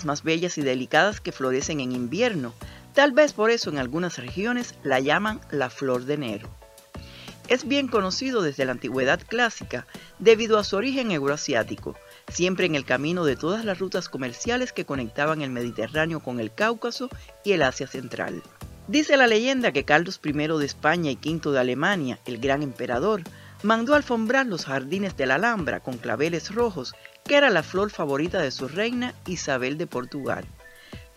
más bellas y delicadas que florecen en invierno. Tal vez por eso en algunas regiones la llaman la flor de enero. Es bien conocido desde la antigüedad clásica debido a su origen euroasiático, siempre en el camino de todas las rutas comerciales que conectaban el Mediterráneo con el Cáucaso y el Asia Central. Dice la leyenda que Carlos I de España y V de Alemania, el gran emperador, mandó alfombrar los jardines de la Alhambra con claveles rojos, que era la flor favorita de su reina Isabel de Portugal.